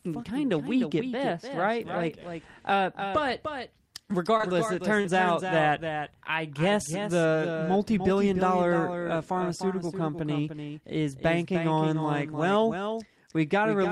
fucking kind of weak at best, right? Yeah. Like, uh, but regardless, it turns out that I guess the multi billion dollar uh, pharmaceutical company is banking on, like, well, we got to